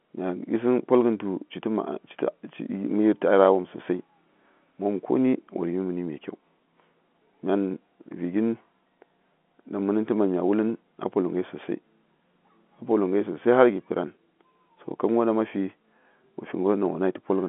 mɚn ka kɚ polgɚn inda wo polgɚ ngai sosai. Kyan ma gərwon ɗaŋ mya su tə kyan ɗaŋni, ko yan nə ni ɗa wo fare, ko yan nə ni, ko ya man tu wo votkəi, nyol a ga:tə dəni mən, sli: ŋaghəni, gətə ɗa dəni. Don kya na̱ ɗa dəni, ka yel kyan ga'rwawo